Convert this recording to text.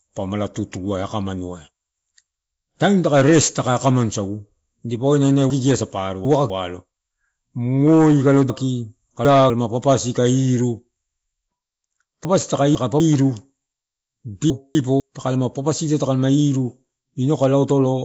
pamala tutu ai, akamanuai. Taim taka rest taka akamanu isagu dipa wainau ine uaka kiki asa pa aru alo. Moi kalo daki, kalama papasi kae iruu. Taka papasi taka iruu, bipo takalama papasidia takalama iruu, inau kae bipo takalama papasidia takalama iruu, nau kae loo taolo